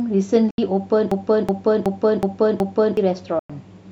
recently opened restaurant